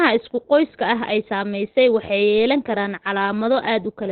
isku qoyska ah ee ay saamaysay waxay yeelan karaan calaamado aad u kala